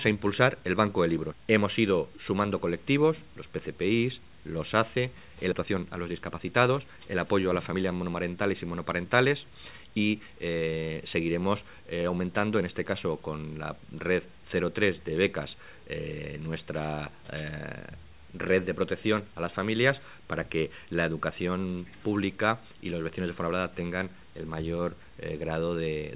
a impulsar el banco de libros. Hemos ido sumando colectivos, los PCPIs, los ACE, el puntuación a los discapacitados, el apoyo a las familias monomarentales y monoparentales y eh, seguiremos eh, aumentando, en este caso con la red 03 de becas, eh, nuestra red de protección a las familias para que la educación pública y los vecinos de Fuenlabrada tengan el mayor eh, grado de,